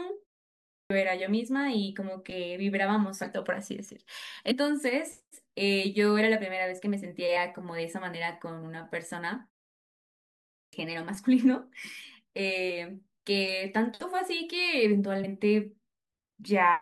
era yo misma y como que vibrábamos alto, por así decir. Entonces, eh, yo era la primera vez que me sentía como de esa manera con una persona género masculino, eh, que tanto fue así que eventualmente ya